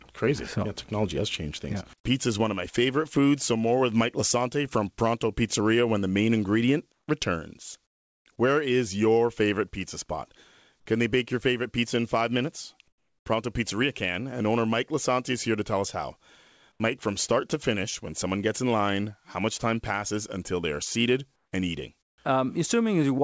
crazy. So, yeah, technology has changed things. Yeah. Pizza is one of my favorite foods, so more with Mike Lisanti from Pronto Pizzeria when the main ingredient returns. Where is your favorite pizza spot? Can they bake your favorite pizza in five minutes? Pronto Pizzeria can, and owner Mike Lisanti is here to tell us how. Mike, from start to finish, when someone gets in line, how much time passes until they are seated and eating? Um, assuming as you're